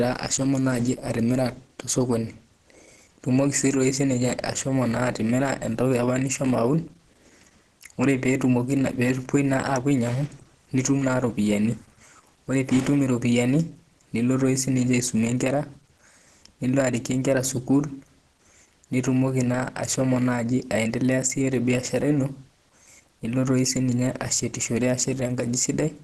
ta ashomo naji atimira tosokoni. Itumoki doi sininye ashomo naa atimira entoki apa nishomo aun, ore petumoki pepoi naa apuo ainyang'u, nitum naa ropiyiani. Ore pitum iropiyiani, nilo toi sininye aisumie inkera, nilo arikie nkera sukuul, nitumoki naa ashomo naji aendelea siye tebiashara ino, nilo toi sininye ashetishore ashet enkaji sidai,